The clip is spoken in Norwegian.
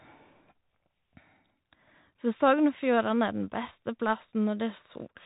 For Sogn og Fjordane er den beste plassen når det er sol.